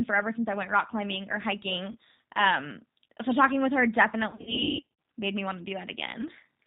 forever since I went rock climbing or hiking. Um, so talking with her definitely made me want to do that again.